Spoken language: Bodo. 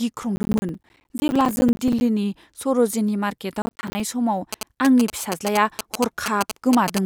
गिख्रंदोंमोन जेब्ला जों दिल्लीनि सर'जिनी मार्केटआव थानाय समाव आंनि फिसाज्लाया हरखाब गोमादोंमोन।